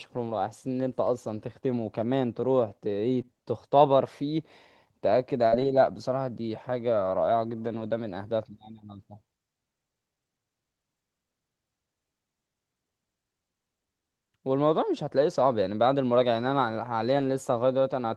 شكلهم رائع احساس ان انت اصلا تختم وكمان تروح ت- ايه تختبر فيه تأكد عليه لا بصراحة دي حاجة رائعة جدا وده من اهدافنا يعني انا والموضوع مش هتلاقيه صعب يعني بعد المراجعة يعني أنا عل- حاليا لسه لغاية دلوقتي أنا